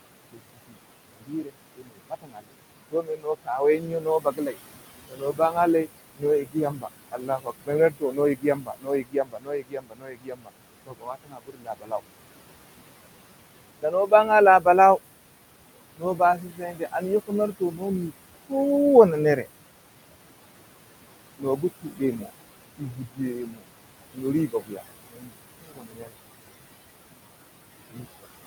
to tsosowe ka bwire sai nuo ba motanga lai tu nuo kanga yinno nwo bagu lai, ka nuo banga lai nuo yigu yamba Allahu akbar, mere nuo yigu yamba, nuo yigu yamba, nuo yigu yamba, nuo yigu yamba nuo ba watanga buri la bala, ka nuo banga la Bala nuo ba siseni an yoko mer to nuo nyi ko wono nere, nuo bu tu yi mo, bu diyo yi mo nuri yi ba buya nuo nyi ko wono nere iko